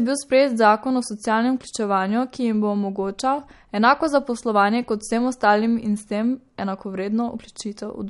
bil sprejet zakon o socialnem vključevanju, ki jim bo omogočal enako zaposlovanje kot vsem ostalim in s tem enakovredno vključitev v